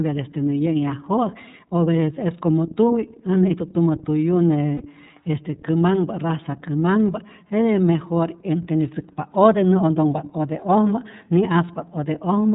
desde nä ye'nhyaju'äk odece, es como tuwi' äj nä'ijtu't tumä tuyune este kämanhpä raza kämanhpä, jete mejor entiendetzäkpa ote, nä'ontonhpa't ode'ojmä, ni'aspa't ode'ojmä,